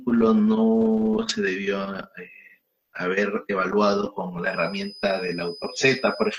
no se debió eh, haber evaluado con la herramienta del autor Z, por